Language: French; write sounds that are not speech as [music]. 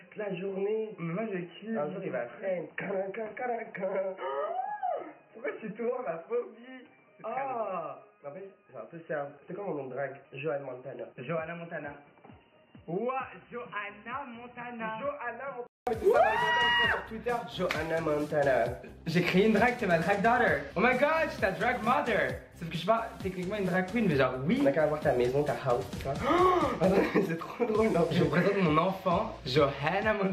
toute la journée moi j'ai qui Un jour il va freiner. Oh Pourquoi je suis toujours ma phobie C'est très oh. Ah en j'ai un peu serve. C'est quoi mon nom de drague Johanna Montana. Johanna Montana. Ouah, Johanna Montana. Johanna Montana, mais c'est ça, les sur Twitter. Johanna Montana. J'ai créé une drag c'est ma drag daughter. Oh my god, suis ta drag mother. Sauf que je suis pas techniquement une drag queen, mais genre oui. On a qu'à avoir ta maison, ta house, ça. [gasps] Oh, c'est trop drôle. Non. Je vous présente mon enfant, Johanna